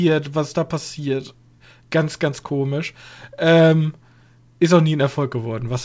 weird, was da passiert. Ganz, ganz komisch. Ähm, ist auch nie ein Erfolg geworden, was